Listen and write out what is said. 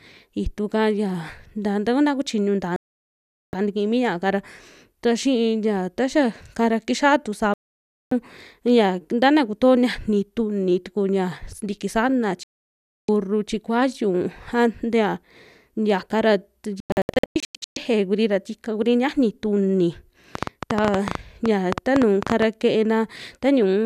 ituu'ka ya, nta takuna kuchiñu ntaa naka tiki mia ña'a'ka ra, taa xi'i ya taxa kara kixia tu savana ya tana kuto yanu tuuni tuku ya sintiki sanaa chi burru, chi kuayu u an tia yaka ra taya tati xia cheje kuri ra, tika kuri yani tuuni, taa ya tanu kara keena ta ñu'u